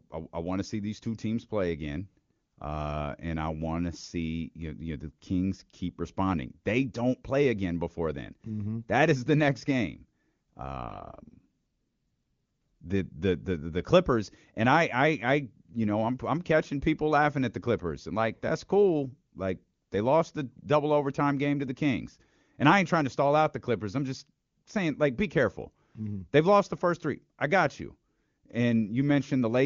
I, I want to see these two teams play again. Uh, and I want to see you know, you know, the Kings keep responding. They don't play again before then. Mm-hmm. That is the next game. Um, the, the the the Clippers and I I I you know I'm I'm catching people laughing at the Clippers and like that's cool like they lost the double overtime game to the Kings. And I ain't trying to stall out the Clippers. I'm just saying, like, be careful. Mm-hmm. They've lost the first three. I got you. And you mentioned the lazy